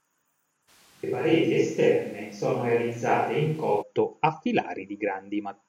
Le pareti esterne sono realizzate in cotto a filari di grandi